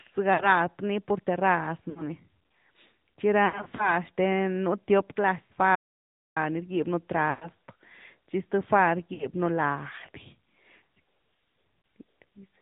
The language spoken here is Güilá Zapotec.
nii purthe raz ni, tchi ra fá xten, nú tiop clas fá, ni rgib nú trast tchi zth fá rgib nú lady.